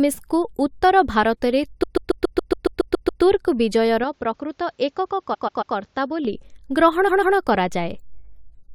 ଉତ୍ତରଭାରତରେ ତୁର୍କ ବିଜୟର ପ୍ରକୃତ ଏକକ କର୍ତ୍ତା ବୋଲି ଗ୍ରହଣ କରାଯାଏ ।